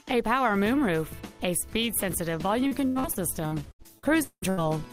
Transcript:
a power moonroof, a speed-sensitive volume control system, cruise control,